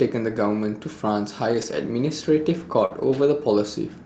taken the government to France's highest administrative court over the policy